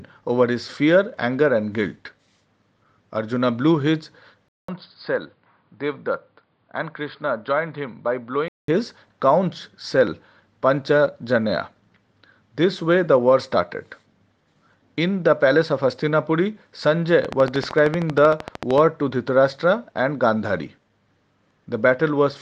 over his fear, anger, and guilt. Arjuna blew his count's cell, Devdat, and Krishna joined him by blowing his count's cell, Panchajanaya. This way the war started. In the palace of Hastinapuri, Sanjay was describing the war to Dhritarashtra and Gandhari. The battle was